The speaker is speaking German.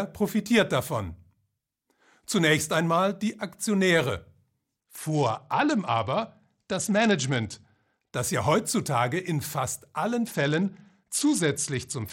profitiert davon? Zunächst einmal die Aktionäre. Vor allem aber das Management, das ja heutzutage in fast allen Fällen zusätzlich zum